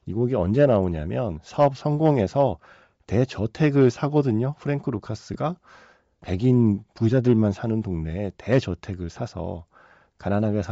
이 곡이 언제 나오냐면 사업 성공해서 대저택을 사거든요. 프랭크 루카스가 백인 부자들만 사는 동네에 대저택을 사서 가난하게